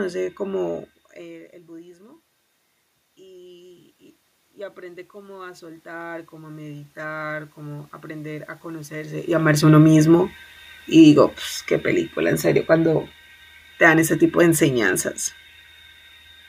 conoce como eh, el budismo y, y, y aprende como a soltar, como a meditar, como aprender a conocerse y amarse uno mismo. Y digo, pues, qué película, en serio, cuando te dan ese tipo de enseñanzas.